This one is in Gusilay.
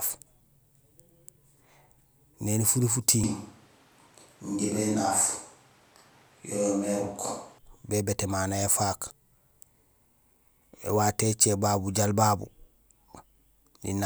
Néni furi futiiŋ, injé bénaaf yo yoomé éruk; bébéét émano yayu ifaak, éwato écé babu bujaal babu nunaaf